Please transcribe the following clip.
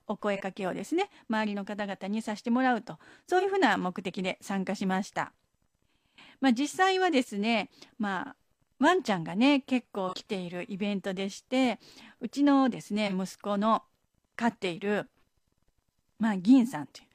お声かけをですね周りの方々にさせてもらうとそいうふうな目的で参加しました。まあ、実際はですね、まあ、ワンちゃんがね結構来ているイベントでしてうちのですね息子の飼っている、まあ、銀さんという